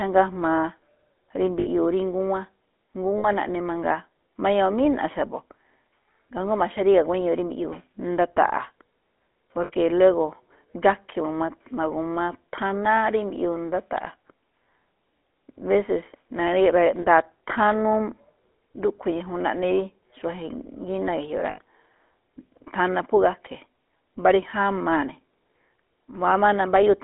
ngájmaa ri mbiꞌyuu ngúwán, ngúwán naꞌne mangaa ma̱ñawa̱n mína̱ꞌ xa̱bo̱, kajngó ma̱xáríga̱ guéño rí mbiꞌyuu ndita̱ꞌa̱, porke luégo̱, gakhe̱ ma̱gu̱ thanáá rí mbi̱ꞌyuu ndita̱ꞌa̱, abése̱ naríga̱ nda̱a̱ thanuu. Rúꞌkhue̱n ñajuun naꞌne rí xuajen ngíná ge̱jioꞌ rá, thana phú gakhe̱, mbá rí jámaa ne̱, i̱wa̱á máꞌ nambáyúu